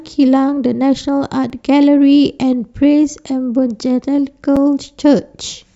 Kilang The National Art Gallery and Praise Evangelical Church